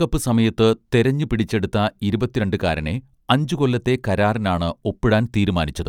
സമയത്ത് തെരഞ്ഞു പിടിച്ചെടുത്ത ഇരുപത്തിരണ്ടുകാരനെ അഞ്ചു കൊല്ലത്തെ കരാറിനാണ് ഒപ്പിടാൻ തീരുമാനിച്ചത്